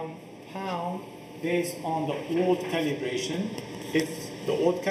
pound based on the old calibration. If the old